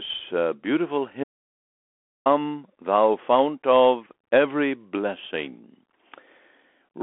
this uh, beautiful hymn, Come, Thou Fount of Every Blessing.